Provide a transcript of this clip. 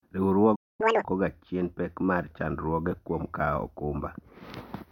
Riwruogwa dwoko ga chien pek mar chandruoge kuom kawo okumba